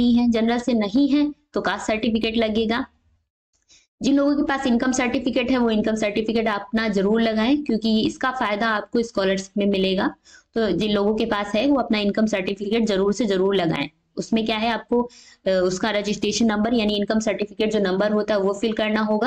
नहीं है जनरल से नहीं है तो कास्ट सर्टिफिकेट लगेगा जिन लोगों के पास इनकम सर्टिफिकेट है वो इनकम सर्टिफिकेट अपना जरूर लगाएं क्योंकि इसका फायदा आपको स्कॉलरशिप में मिलेगा तो जिन लोगों के पास है वो अपना इनकम सर्टिफिकेट जरूर से जरूर लगाएं उसमें क्या है आपको उसका रजिस्ट्रेशन नंबर यानी इनकम सर्टिफिकेट जो नंबर होता है वो फिल करना होगा